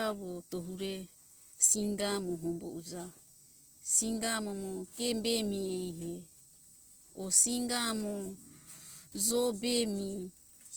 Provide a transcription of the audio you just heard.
tohure singa mo hombo uja singa amo mo ke be mihehe or singa mo jo be mi